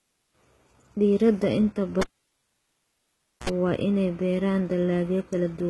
Diirada inta waa inay beeraan dalagyo kala